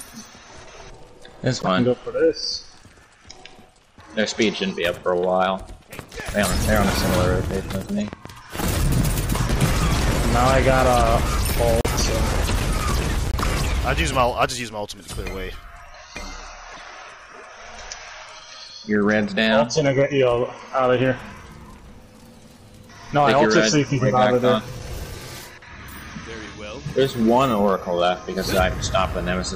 it's fine. Go for this. Their speed shouldn't be up for a while. They on, they're on a similar rotation with me. Now I got a ult, so... I'd use my, I'd just use my ultimate to clear away. Your red's down. I'm gonna get you out of here. No, Take I ulted so you can get out of there. On. There's one oracle left because I stopped the nemesis